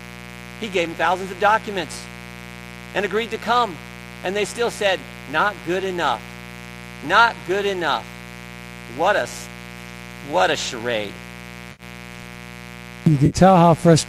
he gave him thousands of documents and agreed to come. And they still said, Not good enough. Not good enough. What a, what a charade. You could tell how frustrated